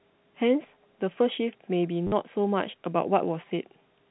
hence the first shift may be not so much about what was said